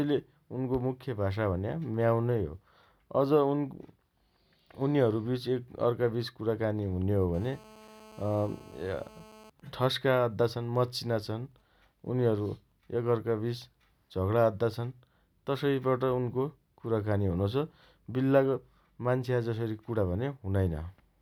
उनको मुख्य भाषा भन्या म्याउ नै हो । अझ उनीहरूबीच एकअर्काबीच कुराकानी हुन्यो भने अँ ठस्का अद्दा छन् । मच्चिना छन् । उनीहरू एकअर्काबीच झगडा अद्दा छन् । तसैबाट उनको कुराकानी हुनोछ । बिल्लाको मान्छ्या जसरी कुणाकानी भने हुनाइन ।